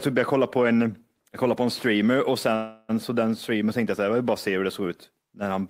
typ, jag, kollar på en, jag kollar på en streamer och sen så den streamern tänkte jag så här, jag vill bara se hur det såg ut när han